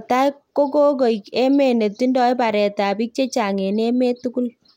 taii kokoik emet netindoi baret ab biik chechang en emet tukul